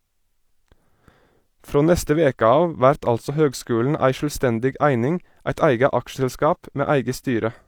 Frå neste veke av vert altså høgskulen ei sjølvstendig eining, eit eige aksjeselskap med eige styre.